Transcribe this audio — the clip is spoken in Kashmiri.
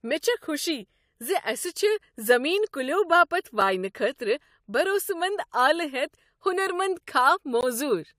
مےٚ چھےٚ خوشی ز اسہ چھ زمین كُلیو باپت واینہٕ خٲطرٕ بھروسہٕ منٛد آلہٕ ہیتھ ہُنرمنٛد کھاہ موٚزوٗر۔